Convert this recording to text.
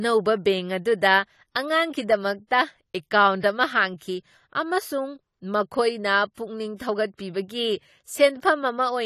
ꯑꯅꯧꯕ ꯕꯦꯡꯛ ꯑꯗꯨꯗ ꯑꯉꯥꯡꯒꯤꯗꯃꯛꯇ ꯑꯦꯀꯥꯎꯟꯠ ꯑꯃ ꯍꯥꯡꯈꯤ ꯑꯃꯁꯨꯡ ꯃꯈꯣꯏꯅ ꯄꯨꯛꯅꯤꯡ ꯊꯧꯒꯠꯄꯤꯕꯒꯤ ꯁꯦꯟꯐꯝ ꯑꯃ